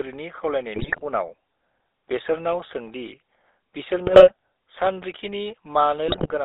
लोगोरिनि खावलायनायनि उनाव, बेसोरनाव सों दि बिसोरनो सानरिखिनि मानो